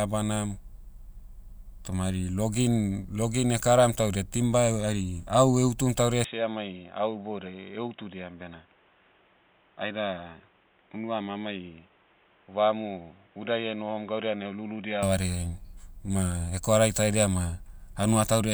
labanam. Toma hari logging- logging karam taudia, timber eho- ari- au eutu taudia seh amai au iboudiai utudiam bena, aida, unuam amai, vamu, udai nohom gaudia na luludia vareaim. Ma hekwarai taidia ma, hanua taudia